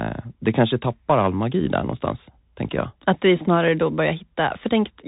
det kanske tappar all magi där någonstans, tänker jag. Att vi snarare då börjar hitta, för tänk,